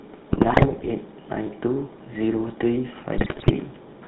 nine eight nine two Zero three five three